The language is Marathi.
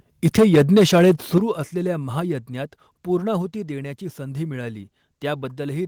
इथे यज्ञशाळेत सुरू असलेल्या महायज्ञात पूर्णाहुती देण्याची संधी मिळाली त्याबद्दलही